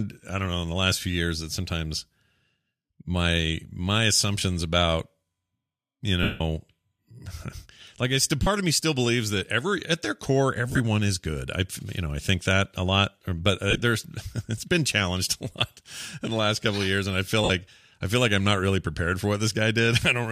I don't know in the last few years that sometimes my my assumptions about you know like it's the part of me still believes that every at their core everyone is good i you know i think that a lot but uh, there's it's been challenged a lot in the last couple of years and i feel like i feel like i'm not really prepared for what this guy did i don't